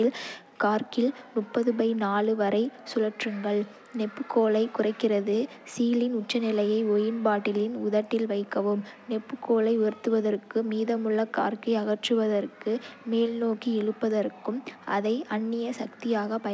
கார்க்கில் வரை சுழற்றுங்கள். நெம்புகோலைக் குறைத்து, கீலின் உச்சநிலையை ஒயின் பாட்டிலின் உதட்டில் வைக்கவும். நெம்புகோலை உயர்த்துவதற்கும், மீதமுள்ள கார்க்கை அகற்றுவதற்கு மேல்நோக்கி இழுப்பதற்கும் அதை அந்நியச் சக்தியாகப்